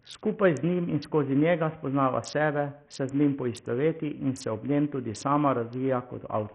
Skupaj z njim in skozi njega spoznava sebe, se z njim poistoveti in se ob njem tudi sama razvija kot